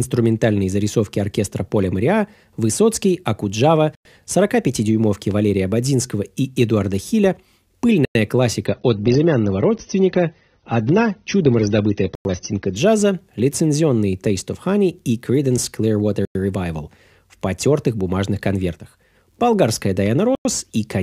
инструментальные зарисовки оркестра Поля Мариа, Высоцкий, Акуджава, 45-дюймовки Валерия Бодинского и Эдуарда Хиля, пыльная классика от безымянного родственника, одна чудом раздобытая пластинка джаза, лицензионные Taste of Honey и Credence Clearwater Revival в потертых бумажных конвертах, болгарская Дайана Росс и,